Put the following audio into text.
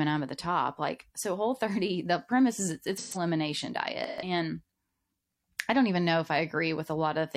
and I'm at the top. Like, so Whole 30, the premise is it's, it's an elimination diet. And I don't even know if I agree with a lot of